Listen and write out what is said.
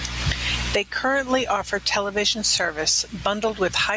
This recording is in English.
They currently offer television service bundled with